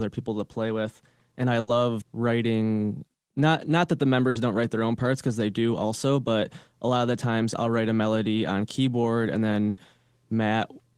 other people to play with and I love writing not not that the members don't write their own parts because they do also, but a lot of the times I'll write a melody on keyboard and then Matt